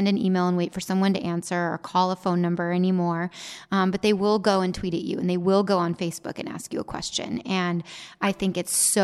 an email and wait for someone to answer or call a phone number anymore, um, but they will go and tweet at you and they will go on Facebook and ask you a question. And I think it's so,